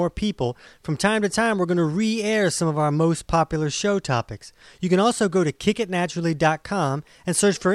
people, from time to time we're going to re air some of our most popular show topics. You can also go to kickitnaturally.com and search for